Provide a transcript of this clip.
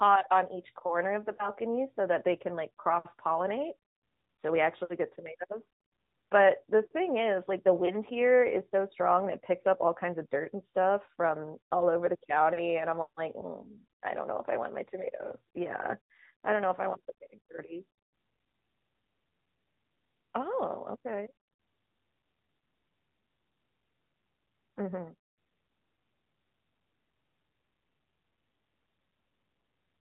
pot on each corner of the balcony so that they can like cross pollinate. So we actually get tomatoes. But the thing is, like the wind here is so strong and it picks up all kinds of dirt and stuff from all over the county. And I'm like, "Mm, I don't know if I want my tomatoes. Yeah. I don't know if I want them getting dirty. Oh, okay. hmm